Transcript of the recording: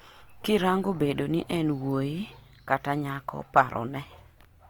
kirango bedo ni en wuoyi kata nyakoparone